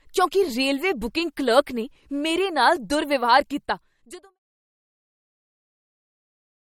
ਕਿਉਂਕਿ railway booking clerk ਨੇ ਮੇਰੇ ਨਾਲ ਦੁਰਵਿਵਹਾਰ ਕੀਤਾ ਜਦੋਂ ਮੈ ਉਸ ਨੂੰ ਬੈਂਗਲੁਰੂ ਲਈ ਬੱਸ ਟਿਕਟ ਬਾਰੇ